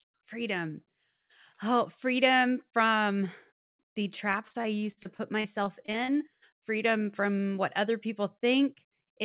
Freedom. Oh, freedom from the traps I used to put myself in, freedom from what other people think.